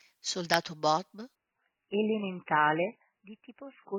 Soldato Bob: elementale di tipo